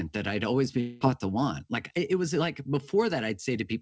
that I'd always been taught to want. Like it was like before that, I'd say to